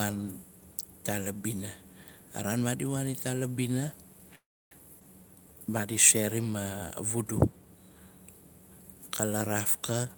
waan ita labina. A raan maadi waan ita la bina, maadi serim a vudu. Ka laraafka,